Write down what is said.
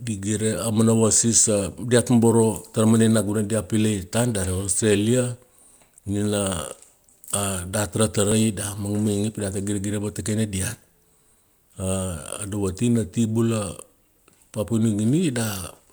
di gire, a mana over seas, diat ma boro tara mana enena gunan dia pilai tana dari Australia. Nina, ra tarai da manga mainge pi data giregire vatikene diat. A dovatina, ati bula Papua New Guinea da,